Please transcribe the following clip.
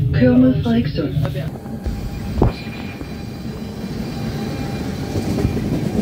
kører mod Frederikssund.